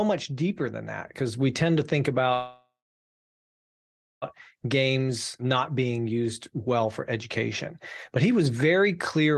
much deeper than that because we tend to think about games not being used well for education. But he was very clear